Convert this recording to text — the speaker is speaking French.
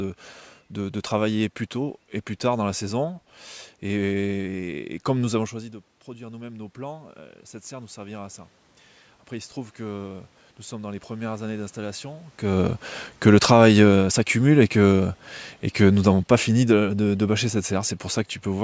de, travailler plus tôt et plus tard dans la saison. Et, comme nous avons choisi de produire nous-mêmes nos plants, euh, cette serre nous servira à ça. Après, il se trouve que nous sommes dans les premières années d'installation, que, que le travail euh, s'accumule et que, et nous n'avons pas fini de, bâcher cette serre. C'est pour ça que tu peux